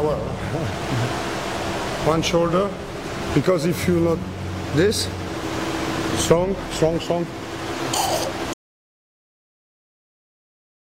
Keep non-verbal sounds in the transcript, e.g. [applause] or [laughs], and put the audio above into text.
hour. [laughs] one shoulder because if you not this strong strong strong